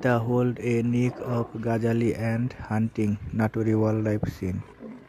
hold a nick of gazelle and hunting, not wildlife scene.